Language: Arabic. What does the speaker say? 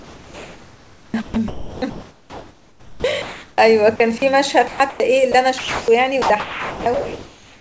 يعني ايوه كان في مشهد حتى ايه اللي انا شفته يعني وضحكني قوي